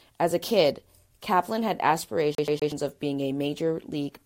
As a kid, Kaplan had aspirations of being a Major League